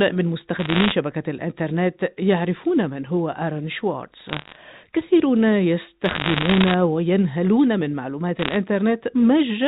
من مستخدمي شبكة الإنترنت يعرفون من هو آرون شوارتز كثيرون يستخدمون وينهلون من معلومات الإنترنت مجانا